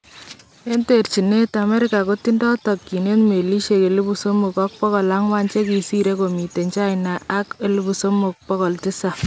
En terchineet, Amerika kotindo tokyinet melisyek 3,400 chekikisiir komiten China ak 3700